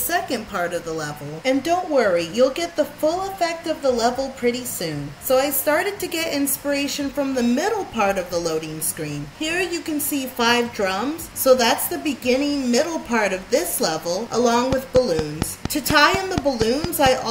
second part of the level. And don't worry, you'll get the full effect of the level pretty soon. So I started to get inspiration from the middle part of the loading screen. Here you can see five drums, so that's the beginning middle part of this level, along with balloons. To tie in the balloons, I